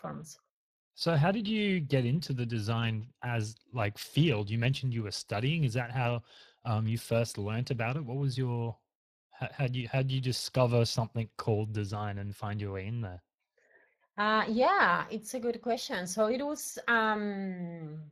platforms. So how did you get into the design as like field? You mentioned you were studying. Is that how um, you first learnt about it? What was your how, how do you how do you discover something called design and find your way in there? Uh, yeah, it's a good question. So it was um,